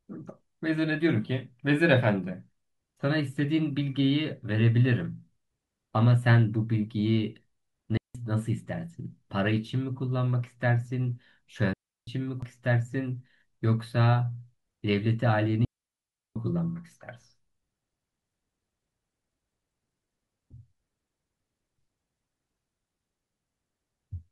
Vezire diyorum ki, Vezir Efendi, sana istediğin bilgiyi verebilirim. Ama sen bu bilgiyi ne, nasıl istersin? Para için mi kullanmak istersin? Şöhret için mi istersin? Yoksa devleti aliyenin mı kullanmak istersin?